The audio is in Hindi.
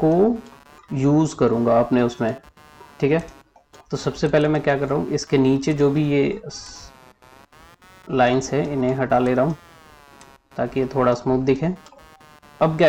को यूज करूंगा अपने उसमें ठीक है तो सबसे पहले मैं क्या कर रहा हूँ इसके नीचे जो भी ये लाइंस है इन्हें हटा ले रहा हूँ ताकि ये थोड़ा स्मूथ दिखे अब क्या